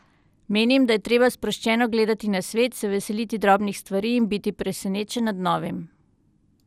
Menim, da je treba sproščeno gledati na svet, se veseliti drobnih stvari in biti presenečen nad novim.